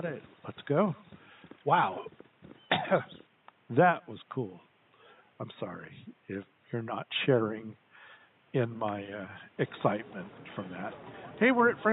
it. Let's go. Wow. that was cool. I'm sorry if you're not sharing in my uh, excitement from that. Hey, we're at